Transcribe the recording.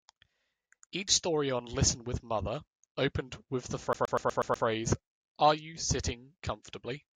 Each story on "Listen with Mother" opened with the phrase "Are you sitting comfortably?